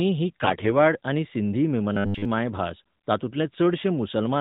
ही काठेवाड आनी सिंधी मेमनांची माय भास, तातूंतले चडशे मुसलमान